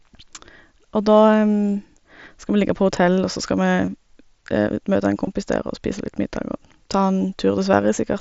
Og da skal vi ligge på hotell, og så skal vi møte en kompis der og spise litt middag og ta en tur til Sverige, sikkert.